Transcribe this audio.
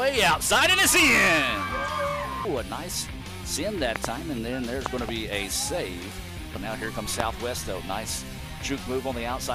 way outside and it's in! Ooh, a nice send that time and then there's going to be a save. But now here comes Southwest though. Nice juke move on the outside.